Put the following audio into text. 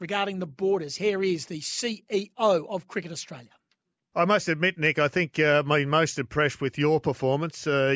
regarding the borders. Here is the CEO of Cricket Australia. I must admit, Nick, I think uh, I'm most impressed with your performance. Uh,